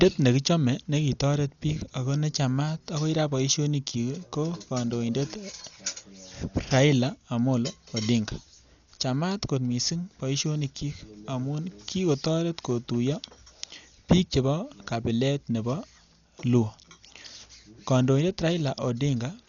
nekichome nekitoret biik akonechamat boisionikyik akoira ko Raila Amolo odinga, chamat kot missing boisionikyik amun kikotoret kotuiyo biik chepo kabilet nepo luo. Kandoindet Raila Amolo odinga